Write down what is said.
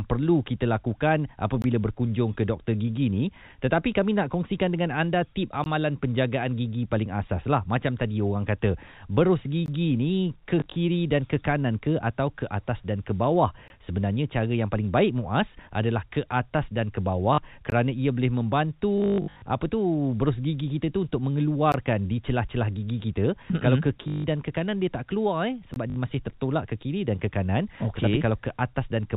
perlu kita lakukan apabila berkunjung ke doktor gigi ni. Tetapi kami nak kongsikan dengan anda tip amalan penjagaan gigi paling asas lah. Macam tadi orang kata, berus gigi ni ke kiri dan ke kanan ke atau ke atas dan ke bawah. Sebenarnya cara yang paling baik muas adalah ke atas dan ke bawah kerana ia boleh membantu apa tu berus gigi kita tu untuk mengeluarkan di celah-celah gigi kita mm-hmm. kalau ke kiri dan ke kanan dia tak keluar eh sebab dia masih tertolak ke kiri dan ke kanan okay. tetapi kalau ke atas dan ke